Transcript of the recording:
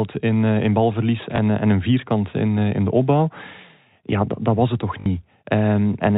in, eh, in balverlies en, en een vierkant in, in de opbouw. Ja, dat was het toch niet. Ehm, en